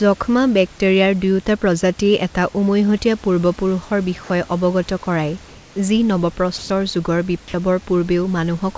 যক্ষ্মা বেক্টেৰিয়াৰ দুয়োটা প্ৰজাতিয়ে এটা উমৈহতীয়া পূৰ্বপুৰুষৰ বিষয়ে অৱগত কৰায়, যি নৱপ্ৰস্তৰ যুগৰ বিপ্লৱৰ পূৰ্বেও মানুহক